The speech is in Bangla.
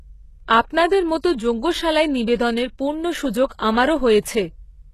আপনাদের মতো যজ্ঞশালায় নিবেদনের পূর্ণ সুযোগ আমারও হয়েছে।